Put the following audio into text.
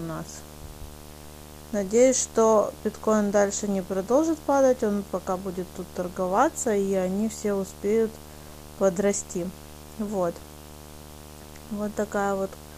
нас. Надеюсь, что биткоин дальше не продолжит падать, он пока будет тут торговаться, и они все успеют подрасти. Вот. Вот такая вот